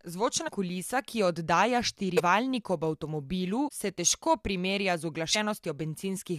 Zvočna kulisa, ki jo oddaja štirivaljnik ob avtomobilu, se težko primerja z uglašenostjo bencinskih